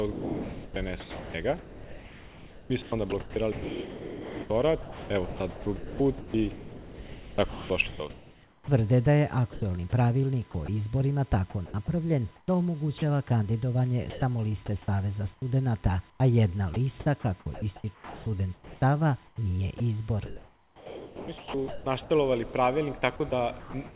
odgovornost prenesu na njega. Mi smo onda blokirali e, rektorat, evo sad drugi put i Tako smo došli do ovde. Tvrde da je aktuelni pravilnik o izborima tako napravljen da omogućava kandidovanje samo liste Saveza studenta, a jedna lista, kako ističu studenti stava, nije izbor. Jednostavno oni su naštelovali pravilnik tako da